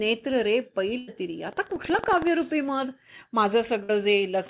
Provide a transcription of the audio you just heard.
नेत्र रे पैलतीरी आता कुठलं काव्यरूपी मध माझं सगळं जे लक्ष